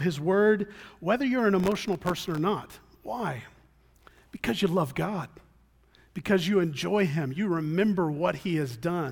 His Word, whether you're an emotional person or not. Why? Because you love God, because you enjoy Him, you remember what He has done.